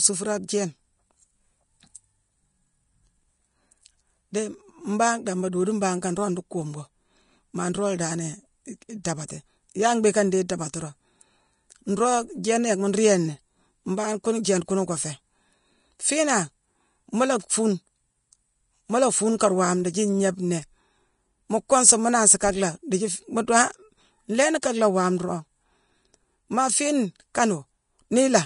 suufra ak jééne. Dii mbangh damma, doodune mbangh kane nroog nruu kuume goo, maa nroog daanéé idaabati. Yaala mbhiiké ndii idaabati roog? Nroog jééna yackma nruu yééni, mbangh kune jééne kune goo féé. Fiinangh, mu la fuune, mu la fuune kaar waame ndiithi nnéébe nnéé. Mu kuunsune, mu nansi ka laack, ndiithii-fii-mu doo han nlééni ka lack waama roongh. Maa fiine kaanowu, nii ilaa